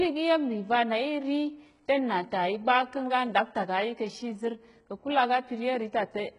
ogiyemri vana irir te nata iɓa ka̱ ngá nɗaktak ayi kishizir ka̱kul agapir iyemri tate